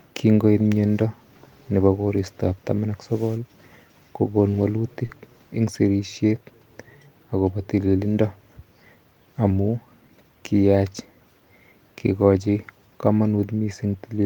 Kingoiit mianda nepo koristoap taman ak sokol , ko kon walutik en sirishet akopa tililindo amu kiyaach kikachi kamanit missing'